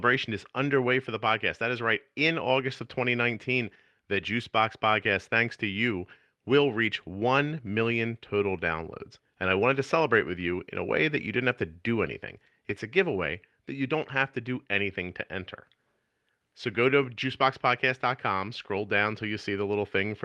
is underway for the podcast. That is right. In August of 2019, the Juicebox podcast, thanks to you, will reach 1 million total downloads. And I wanted to celebrate with you in a way that you didn't have to do anything. It's a giveaway that you don't have to do anything to enter. So go to juiceboxpodcast.com, scroll down till you see the little thing for